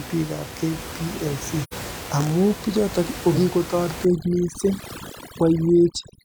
biik chepoo KPLC amuu kikotoretech missing koaywech